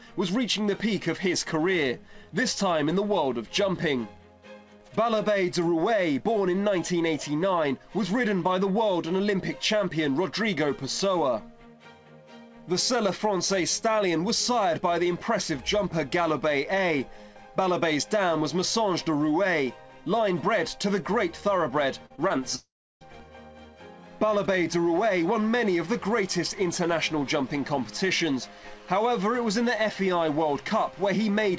was reaching the peak of his career, this time in the world of jumping. Baloubet du Rouet, born in 1989, was ridden by the world and Olympic champion Rodrigo Pessoa. The Selle Français stallion was sired by the impressive jumper Galoubet A. Baloubet's dam was Massange de Rouet, line bred to the great thoroughbred Rantzau. Baloubet du Rouet won many of the greatest international jumping competitions. However, it was in the FEI World Cup where he made